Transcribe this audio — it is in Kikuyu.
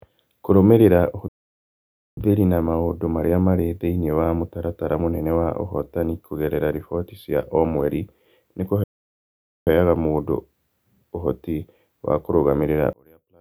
Kũrũmĩrĩra ũhũthĩri na maũndũ marĩa marĩ thĩinĩ wa mũtaratara mũnene wa ũhotani kũgerera riboti cia o mweri nĩ kũheaga mũndũ ũhoti wa kũrũgamĩrĩra ũrĩa platform ĩraruta wĩra